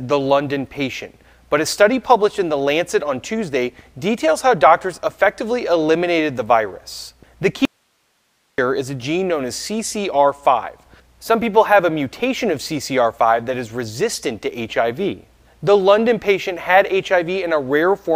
the London patient, but a study published in The Lancet on Tuesday details how doctors effectively eliminated the virus. The key cure is a gene known as CCR5. Some people have a mutation of CCR5 that is resistant to HIV. The London patient had HIV and a rare form